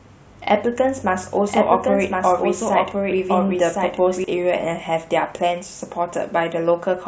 applicants must also operate or reside within the proposed area and have their plans supported by the local